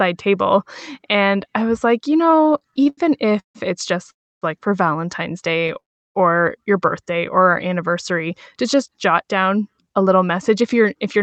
table. And I was like, you know, even if it's just like for Valentine's Day or your birthday or our anniversary, to just jot down a little message if you're if you're